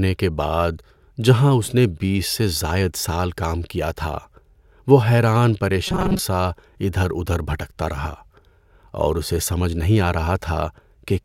کے بعد، جہاں اس نے بیس سے زائد سال کام کیا تھا، وہ حیران پریشان سا ادھر ادھر بھٹکتا رہا اور اسے سمجھ نہیں آ رہا تھا کہ